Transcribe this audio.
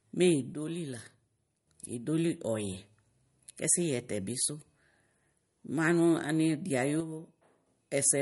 mɛ yedoli la yedoli, ɔyɛ kesiyɛ tɛɛ, bisʋ mʋ anidi ayʋ